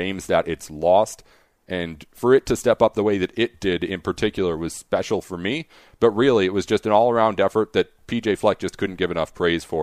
games that it's lost. And for it to step up the way that it did in particular was special for me. But really, it was just an all around effort that PJ Fleck just couldn't give enough praise for